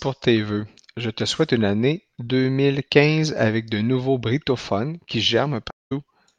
pour tes vœux, je te souhaite une année deux mille quinze avec des nouveaux brittophones qui germent partout.